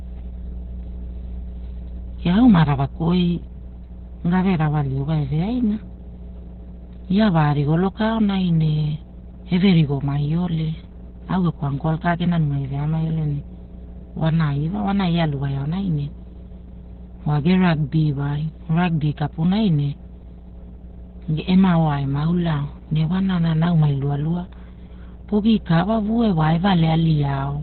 Au marawaku oi gaverawalio wa eveaina, ia wa rigolo keaonai ne everigo maiole au geku anko ka gena numai eveamaiole ne wa wainai ealuwai aonai ne wa ge ragbi wai ragbi kapunai ne ne vonana naumai lualua pogi ka vue wa evelaliao